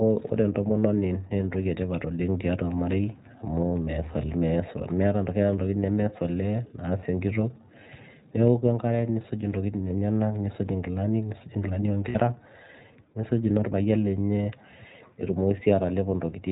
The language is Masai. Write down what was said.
ore entomononi naa entoki etipat oleng tiatua ormarei amu mees, keeta intokitin nemees olee naas enkitok neoku enkare nisuj intokitin enyenak nisuj inkilanik nisuj inkilani oonkera nisuj inorpayian lenye netumoki sii atalepo intokitin